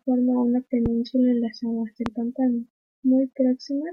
forma una península en las aguas del pantano, muy próximas